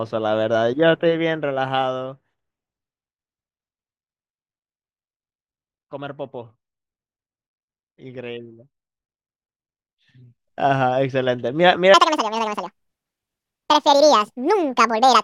la verdad. Yo estoy bien relajado. Comer popó. Increíble. Ajá, excelente. Mira, mira esta que me salió. Mira esta que me salió. ¿Preferirías nunca volver a